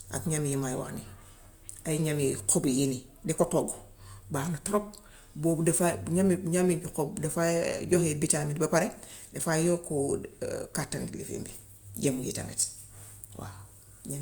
ak ñam yi may nii, ay ñami xob yii nii di ko toggu baax na torob. Boobu dafaa, ñami ñami xob dafaa joxe bitaamin ba pare dafaa yokk kàttan bi jëmm bi tamit waaw, ñami